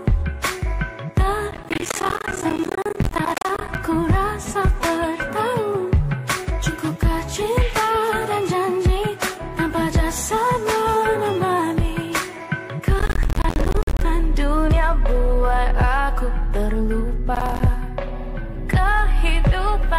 lupa Kehidupan